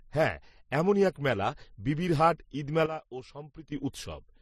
হ্যাঁ, এমনই এক মেলা, বিবির হাট, ঈদ মেলা, ও সম্প্রীতি উত্সব